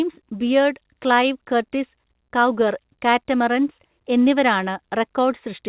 James Beard Clive Curtis Cougar Catamarans എന്നിവരാണ് record സൃഷ്ടിച്ചത്.